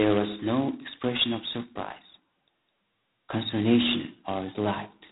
there was no expression of surprise, consternation, or delight.